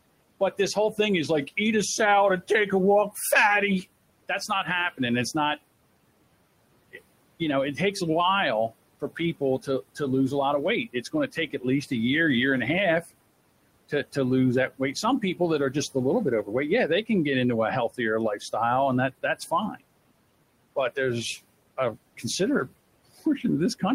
But this whole thing is like eat a salad and take a walk, fatty. That's not happening. It's not. you know, it takes a while for people to to lose a lot of weight. It's going to take at least a year, year and a half to to lose that weight. Some people that are just a little bit overweight, yeah, they can get into a healthier lifestyle, and that that's fine. But there's a considerable portion of this country